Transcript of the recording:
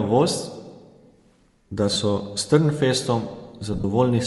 novost, da so s Trnfestom zadovoljni